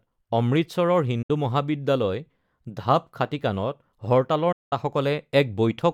অমৃতসৰৰ হিন্দু মহাবিদ্যালয়-ঢাব খাটিকানত হৰ্টালৰ নেতাসকলে এক বৈঠক